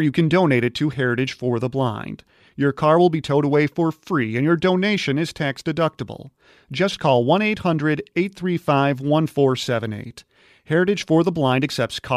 you can donate it to Heritage for the Blind. Your car will be towed away for free and your donation is tax deductible. Just call 1 800 835 1478. Heritage for the Blind accepts